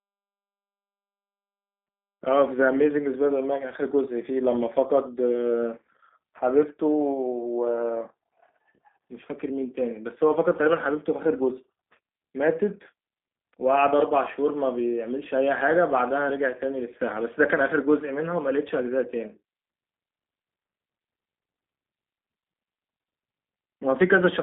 اه في ذا اميزنج سبايدر مان اخر جزء فيه لما فقد آه، حبيبته ومش فاكر مين تاني بس هو فقد تقريبا حبيبته في اخر جزء ماتت وقعد أربع شهور ما بيعملش أي حاجة بعدها رجع تاني للساحة بس ده كان آخر جزء منها وما لقيتش أجزاء تاني ما في كذا